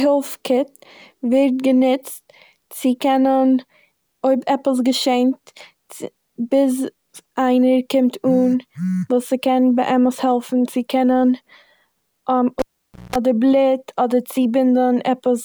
הילף קיט ווערט גענוצט צו קענען אויב עפעס געשעהנט צ- ביז איינער קומט אן וואס ס'קען באמת העלפן, צו קענען אדער בלוט אדער צובינדען עפעס